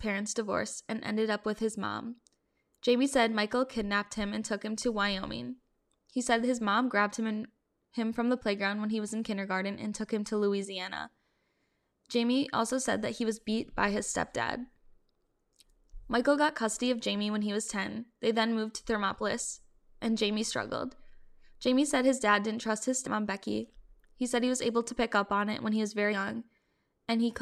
parents divorced and ended up with his mom. Jamie said Michael kidnapped him and took him to Wyoming. He said his mom grabbed him and him from the playground when he was in kindergarten and took him to Louisiana. Jamie also said that he was beat by his stepdad. Michael got custody of Jamie when he was 10. They then moved to Thermopolis, and Jamie struggled. Jamie said his dad didn't trust his stepmom, Becky. He said he was able to pick up on it when he was very young, and he